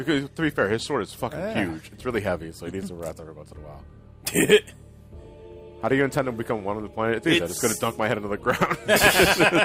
To be fair, his sword is fucking yeah. huge. It's really heavy, so he needs to rest every once in a while. How do you intend to become one of the planet? Dude, i just gonna dunk my head into the ground.